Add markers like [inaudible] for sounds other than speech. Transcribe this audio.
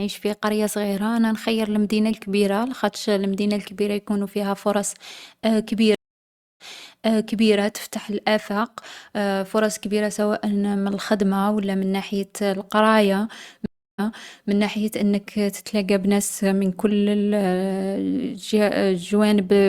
في قرية صفيرة، نخير المدينة الكبيرة لاخاطش المدينة يكونو فيها فرص كبيرة تفتح الآفاق، [hesitation] فرص كبيرة سواءا من الخدمة ولا من ناحية القرايا من ناحية أنك تتلاقا بناس من كل ال- [hesitation] الج- الجوانب